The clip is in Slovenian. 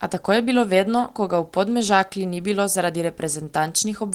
A tako je bilo vedno, ko ga v Podmežakli ni bilo zaradi reprezentančnih